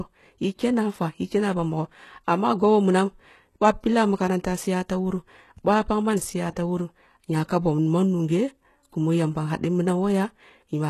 yi kenna nfwa, yi kene a ba mogho amma a gabo munam boh a pllah, akaranta siya tawuru boh a pagh man su ya tawuru nyaka ba mom nunghe mu yamba hadi minam who ya inya